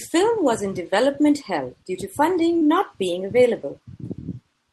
film was in development hell due to funding not being available.